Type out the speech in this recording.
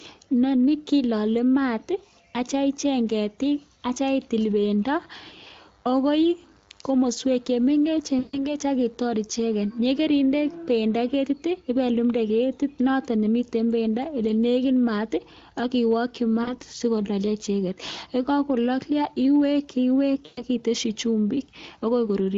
Inoni kilole maat tii aityo icheng ketik ak ityo itil pendo akoi komoswek chemengech chemengech ak itor icheket, yekeinde pendo keti ipelumde ketit noton nemiten pendo ole nekit maat tii ak iwoki maat sikololyo icheket. Yekokololyo iweki iweki iteshi chumbik akoi koruryo.